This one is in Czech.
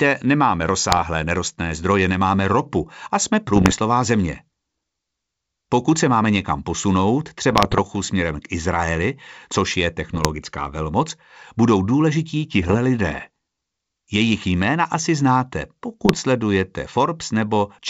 nemáme rozsáhlé nerostné zdroje, nemáme ropu a jsme průmyslová země. Pokud se máme někam posunout, třeba trochu směrem k Izraeli, což je technologická velmoc, budou důležití tihle lidé – jejich jména asi znáte, pokud sledujete Forbes nebo